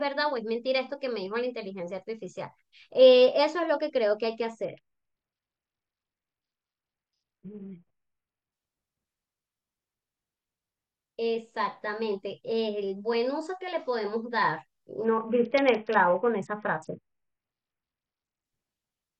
verdad o es mentira esto que me dijo la inteligencia artificial. Eh, eso es lo que creo que hay que hacer. Mm. Exactamente, el buen uso que le podemos dar. No, diste en el clavo con esa frase.